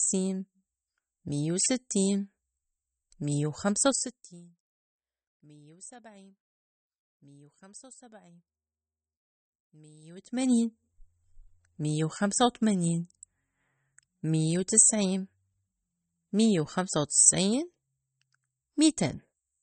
وخمسين، ميّة وستّين، ميّة وخمسة وستّين، ميّة وسبعين، ميّة وخمسة وسبعين، ميّة وتمانين، ميّة وخمسة وتمانين، ميّة وتسعين، ميّة وخمسة وتسعين، ميتين.